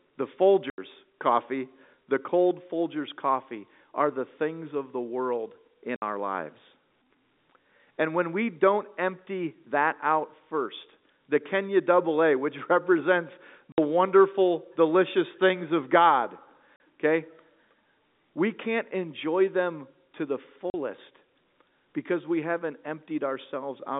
the Folgers coffee, the cold Folgers coffee, are the things of the world in our lives. And when we don't empty that out first, the Kenya Double A, which represents wonderful, delicious things of God, okay, we can't enjoy them to the fullest because we haven't emptied ourselves out